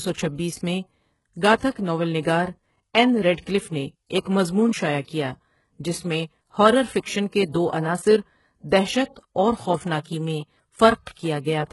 سو چھبیس میں، gothic novel نگار این ریڈکلف نے ایک مضمون شائع کیا جس میں ہارر فکشن کے دو عناصر 'دہشت' اور 'خوفناکی' میں فرق کیا گیا